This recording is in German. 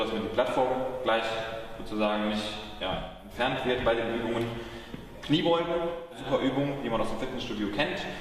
mir die Plattform gleich sozusagen nicht entfernt wird bei den Übungen. Kniebeugen, super Übung, die man aus dem Fitnessstudio kennt.